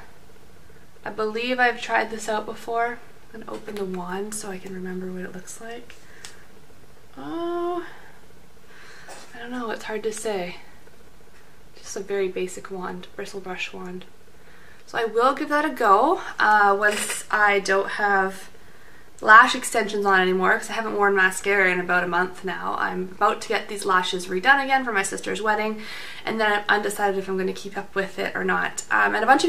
I believe I've tried this out before. I'm gonna open the wand so I can remember what it looks like. Oh, I don't know, it's hard to say. Just a very basic wand, bristle brush wand. So I will give that a go uh, once I don't have lash extensions on anymore because I haven't worn mascara in about a month now. I'm about to get these lashes redone again for my sister's wedding and then I'm undecided if I'm going to keep up with it or not. Um, and a bunch of